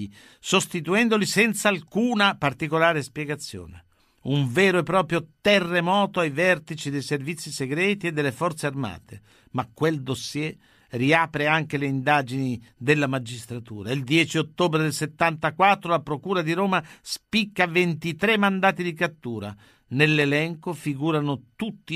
sostituendoli senza alcuna particolare spiegazione. Un vero e proprio terremoto ai vertici dei servizi segreti e delle forze armate. Ma quel dossier riapre anche le indagini della magistratura. Il 10 ottobre del 74 la Procura di Roma spicca 23 mandati di cattura, Nell'elenco figurano tutti